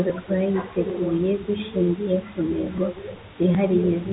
twayiteguye dushingiye ku ntego zihariye